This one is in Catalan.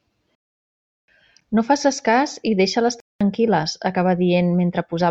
«No faces cas i deixa-les tranquil·les», acabà dient mentre posava